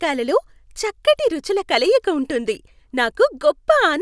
వంటకాలలో చక్కటి రుచుల కలయిక ఉంటుంది, నాకు గొప్ప